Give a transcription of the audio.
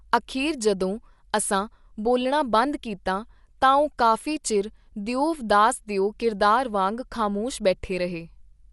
ਅਖੀਰ ਜਦੋਂ ਅਸਾਂ ਬੋਲਣਾ ਬੰਦ ਕੀਤਾ ਤਾਂ ਉਹ ਕਾਫੀ ਚਿਰ, ਦਿਓਵ ਦਾਸ ਦਿਓ ਕਿਰਦਾਰ ਵਾਂਗ, ਖਾਮੋਸ਼ ਬੈਠੇ ਰਹੇ.